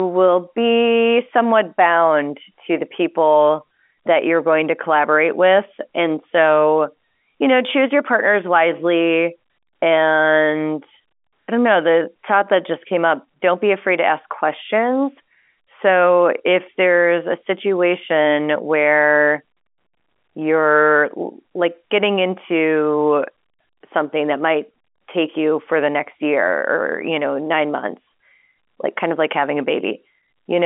will be somewhat bound to the people that you're going to collaborate with. And so, you know, choose your partners wisely. And I don't know, the thought that just came up don't be afraid to ask questions. So if there's a situation where you're like getting into something that might take you for the next year or, you know, nine months, like kind of like having a baby, you